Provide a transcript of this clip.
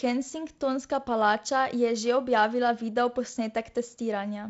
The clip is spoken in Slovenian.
Kensingtonska palača je že objavila videoposnetek testiranja.